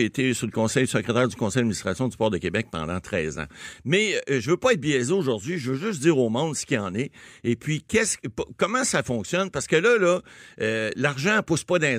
été sous le conseil, secrétaire du conseil d'administration du Port de Québec pendant 13 ans. Mais euh, je veux pas être biaisé aujourd'hui. Je veux juste dire au monde ce qu'il en est. Et puis, qu'est-ce, comment ça fonctionne? Parce que là, là, euh, l'argent pousse pas dans les